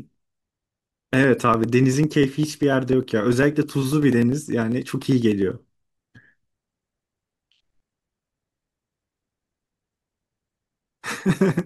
Evet abi denizin keyfi hiçbir yerde yok ya. Özellikle tuzlu bir deniz yani çok iyi geliyor.